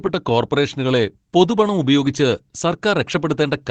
കോർപ്പറേഷനുകളെ പൊതുപണം ഉപയോഗിച്ച് സർക്കാർ രക്ഷപ്പെടുത്തേണ്ട